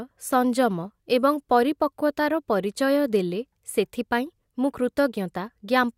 ସଂଯମ ଏବଂ ପରିପକ୍ୱତାର ପରିଚୟ ଦେଲେ ସେଥିପାଇଁ ମୁଁ କୃତଜ୍ଞତା